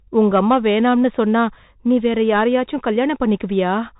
உங்க அம்மா வேணாம்னு சொன்னா நீ வேற யாரயாச்சும் கல்யாணம் பண்ணிக்குவியா?